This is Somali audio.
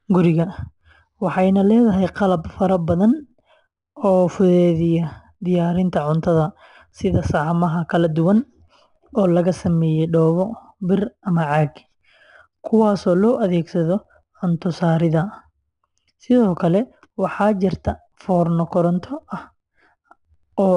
guriga, waxayna leedahay qalab fara badan oo fududeeya diyaarinta cuntada, sida saxamada kala duwan oo laga sameeyo dhoobo, bir ama caag, kuwaasoo loo adeegsado cunto saaridda, sidoo kale waxaa jirta foorno koronto ah oo